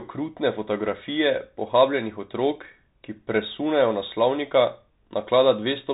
okrutne fotografije pohabljenih otrok, ki presunejo naslovnika, naklada dvesto